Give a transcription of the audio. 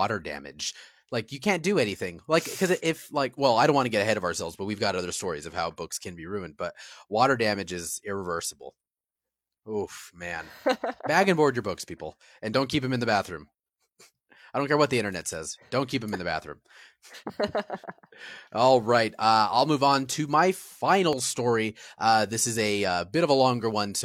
damage. Like you can't do anything. Like because if like well, I don't want to get ahead of ourselves, but we've got other stories of how books can be ruined. But water damage is irreversible. Oof, man. Bag and board your books, people, and don't keep them in the bathroom. I don't care what the internet says. Don't keep them in the bathroom. All right. Uh, I'll move on to my final story. Uh, this is a uh, bit of a longer one, so